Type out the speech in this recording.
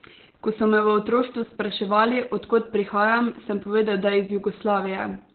Ko so me v otroštvu spraševali, od kod prihajam, sem povedal, da iz Jugoslavije.